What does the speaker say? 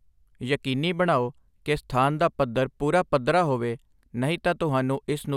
ਯਕੀਨੀ ਬਣਾਓ ਕਿ ਸਥਾਨ ਦਾ ਪੱਧਰ ਪੂਰਾ ਪੱਧਰਾ ਹੋਵੇ, ਨਹੀਂ ਤਾਂ ਤੁਹਾਨੂੰ ਇਸ ਨੂੰ